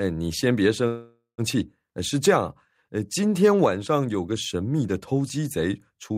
哎，你先别生气。呃，是这样，呃，今天晚上有个神秘的偷鸡贼出